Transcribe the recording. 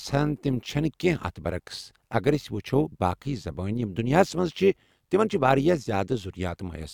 ہِن تم چھنہٕ کیٚنٛہہ اتھ برعکس اگر اسۍ وٕچھو باقی زبان یم دُنیاہَس منٛز چھ تِمن چھ واریاہ زیادٕ ذرییات میسَر